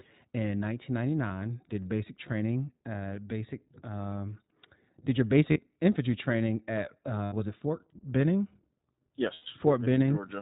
in 1999, did basic training, at basic, um, did your basic infantry training at uh, was it Fort Benning? Yes, Fort, Benning, Benning, Georgia.